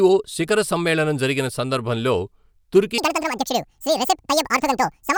శిఖర సమ్మేళనం జరిగిన సందర్భం లో తుర్కీ గణతంత్రం అధ్యక్షుడు శ్రీ రెసిప్ తయ్యప్అర్దోగన్ తో